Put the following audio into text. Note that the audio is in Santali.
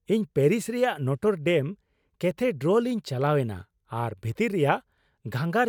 ᱤᱧ ᱯᱮᱨᱤᱥ ᱨᱮᱭᱟᱜ ᱱᱚᱴᱚᱨᱼᱰᱮᱢ ᱠᱮᱛᱷᱮᱰᱨᱟᱞ ᱤᱧ ᱪᱟᱞᱟᱣ ᱮᱱᱟ ᱟᱨ ᱵᱷᱤᱛᱤᱨ ᱨᱮᱭᱟᱜ ᱜᱷᱚᱸᱜᱚᱨ